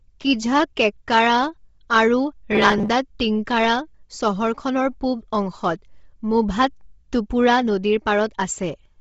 কিঝাক্কেকাৰা আৰু ৰাণ্ডাট্টিংকাৰা চহৰখনৰ পূব অংশত মুভাট্টুপুড়া নদীৰ পাৰত আছে।